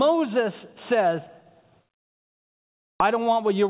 Moses says, I don't want what you're